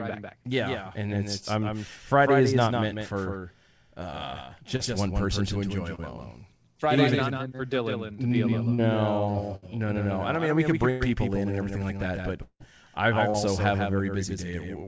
driving back. Yeah, and it's um Friday is not meant for uh, just one person to enjoy alone. Friday is not meant for Dylan to be alone. No, no, no, no. I don't mean we could bring people in and everything like that, but I've also have a very busy day at